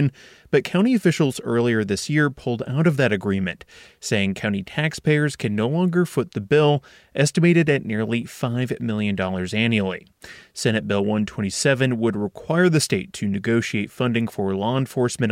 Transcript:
but county officials earlier this year pulled out of that agreement, saying county taxpayers can no longer foot the bill, estimated at nearly $5 million annually. Senate Bill 127 would require the state to negotiate funding for law enforcement